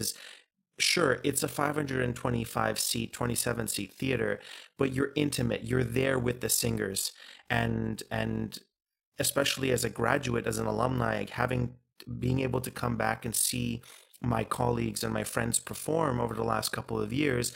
sure it's a 525 seat 27 seat theater but you're intimate you're there with the singers and and especially as a graduate as an alumni having being able to come back and see my colleagues and my friends perform over the last couple of years